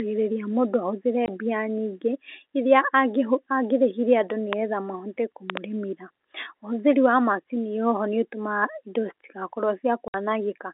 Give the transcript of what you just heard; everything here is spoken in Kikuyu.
ũgiragĩrĩria mũndũ ahũthĩre mbia nyingĩ, iria angerĩhĩre andũ, nĩgetha mahote kũmũrĩmĩra. Ũhũthĩri wa macini o ho nĩ ũtũmaga indo citigakorwo cia kwanangĩka,